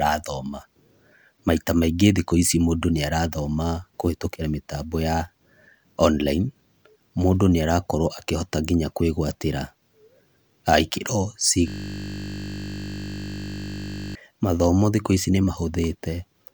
arathoma. Maita maingĩ thikũ ici mũndũ nĩ arathoma kũhĩtũkĩra mĩtambo ya online. Mũndũ nĩ arakorwo akĩhota nginya kwĩgwatĩra ikĩro cigana Mathomo thikũ ici nĩ mahũthĩte